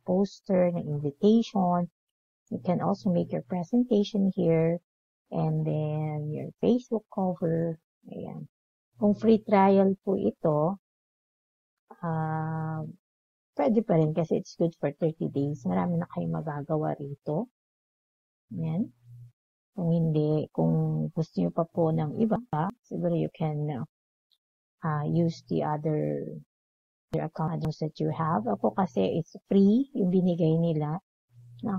poster, ng invitation. You can also make your presentation here. And then, your Facebook cover. Ayan. Kung free trial po ito, uh, pwede pa rin kasi it's good for 30 days. Marami na kayong magagawa rito. Yan. Kung hindi, kung gusto nyo pa po ng iba, siguro you can uh, use the other other accounts that you have. Ako kasi it's free yung binigay nila ng